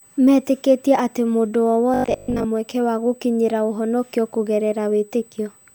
Metĩkĩtie atĩ mũndũ o wothe ena mweke wa gũkinyĩra ũhonokio kũgerera wĩtĩkio.